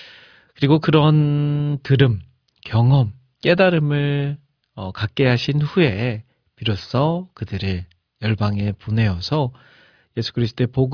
그리고 그런 들음, 경험, 깨달음을 어, 갖게 하신 후에 비로소 그들을 열방에 보내어서 예수 그리스도의